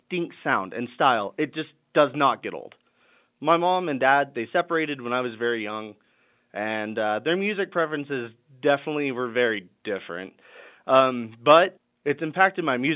distinct sound and style, it just does not get old. My mom and dad, they separated when I was very young, and uh, their music preferences definitely were very different. Um, but it's impacted my music